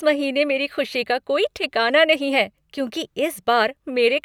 महीने मेरी खुशी का कोई ठिकाना नहीं है क्योंकि इस बार मेरे